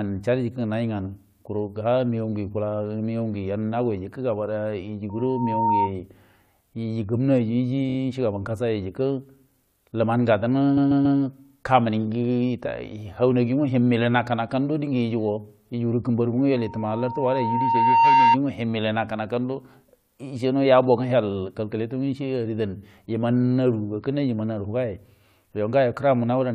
chand geke ngugo ngani kuru bila ngja mago wukula yen nogwai ngot ke gabu dago wukala megon yeji gunnayo, shagaban ka yero gika liman ngadan kamininge ga hau nage dori here hea alkan hegai gudo guguri kinbar gu yel yetamai larte warai yo do ci nge hau nagu hin milliye hakkan gudo yabo nge hal kallaileton nga, yenndan aru kakkim ye nu higai yen go yo ngayn ge kira mun ywudan